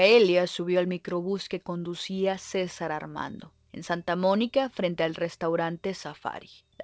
Elia subió al microbús que conducía César Armando, en Santa Mónica, frente al restaurante Safari.